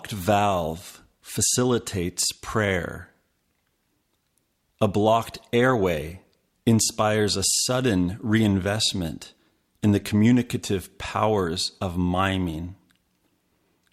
valve facilitates prayer. A blocked airway inspires a sudden reinvestment in the communicative powers of miming.